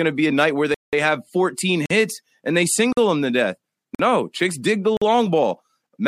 to be a night where they have 14 hits and they single them to death. No, chicks dig the long ball.